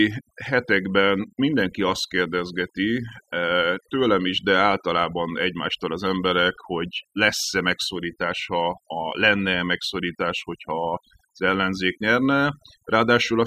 hetekben mindenki azt kérdezgeti, e, tőlem is, de általában egymástól az emberek, hogy lesz-e megszorítás, ha lenne -e megszorítás, hogyha az ellenzék nyerne. Ráadásul a